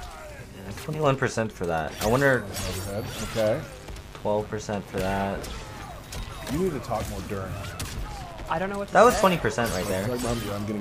21% for that. I wonder... Okay. 12% for that. You need to talk more during. I don't know what That was 20% right there.